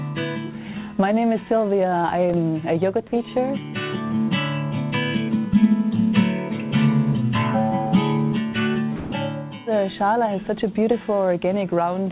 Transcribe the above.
My name is Sylvia. I'm a yoga teacher. The Shala has such a beautiful organic round